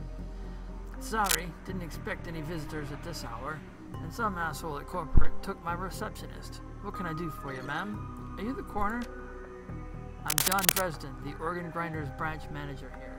Sorry, didn't expect any visitors at this hour, and some asshole at corporate took my receptionist. What can I do for you, ma'am? Are you the coroner? I'm John Dresden, the organ grinders branch manager here,